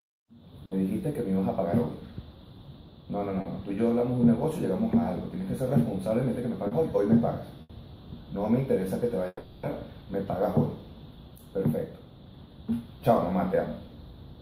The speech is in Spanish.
me dijiste que me ibas a pagar hoy. No, no, no, no. Tú y yo hablamos de un negocio, y llegamos a algo. Tienes que ser responsable, de que me pagas hoy, hoy me pagas. No me interesa que te vayan me pagas hoy. Perfecto. Chao, mamá, te amo.